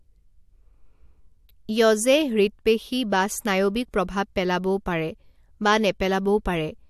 য়জে হৃৎপেশী বা স্নায়ৱিক প্ৰভাৱ পেলাবও পাৰে বা নেপেলাবও পাৰে;